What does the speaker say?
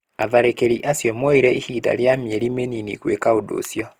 Atharĩkĩri acio moire ihinda rĩa mĩeri mĩnini gwĩka ũndũ ũcio